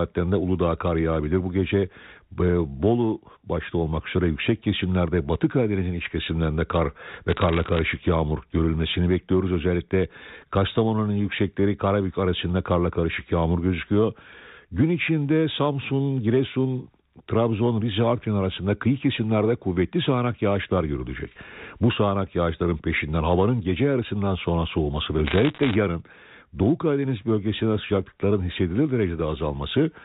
saatlerinde Uludağ kar yağabilir. Bu gece e, Bolu başta olmak üzere yüksek kesimlerde Batı Karadeniz'in iç kesimlerinde kar ve karla karışık yağmur görülmesini bekliyoruz. Özellikle Kastamonu'nun yüksekleri Karabük arasında karla karışık yağmur gözüküyor. Gün içinde Samsun, Giresun, Trabzon, Rize, Artvin arasında kıyı kesimlerde kuvvetli sağanak yağışlar görülecek. Bu sağanak yağışların peşinden havanın gece yarısından sonra soğuması ve özellikle yarın Doğu Karadeniz bölgesinde sıcaklıkların hissedilir derecede azalması